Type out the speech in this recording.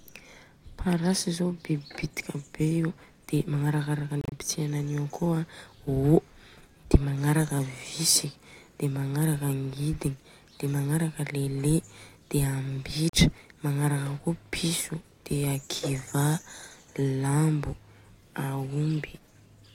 Parasy zô dia bitika be io. Dia magnarakaraka abitiahana an io akô a ô dia magnarakaraka vitsika. Dia magnaraka angidigna. Dia magnaraka lele. Dia ambitra. Magnaraka akô piso. Dia a kiva, lambo, aomby.